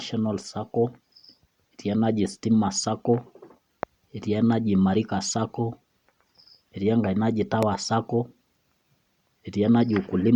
national sacco , etii enaji stima sacco ,netii enaji imarika sacco , etii enkae naji tower sacco, etii enajo ukulima